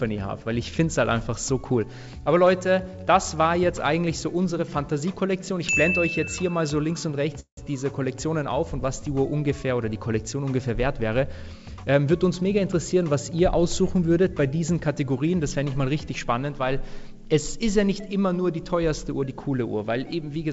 habe, weil ich finde es halt einfach so cool. Aber Leute, das war jetzt eigentlich so unsere Fantasie-Kollektion. Ich blende euch jetzt hier mal so links und rechts diese Kollektionen auf und was die Uhr ungefähr oder die Kollektion ungefähr wert wäre. Ähm, wird uns mega interessieren, was ihr aussuchen würdet bei diesen Kategorien. Das fände ich mal richtig spannend, weil es ist ja nicht immer nur die teuerste Uhr, die coole Uhr, weil eben, wie